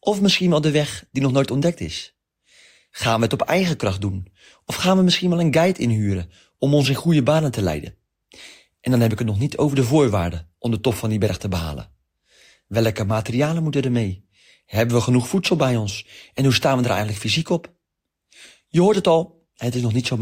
Of misschien wel de weg die nog nooit ontdekt is. Gaan we het op eigen kracht doen? Of gaan we misschien wel een guide inhuren om ons in goede banen te leiden? En dan heb ik het nog niet over de voorwaarden om de top van die berg te behalen. Welke materialen moeten er mee? Hebben we genoeg voedsel bij ons? En hoe staan we er eigenlijk fysiek op? Je hoort het al, het is nog niet zo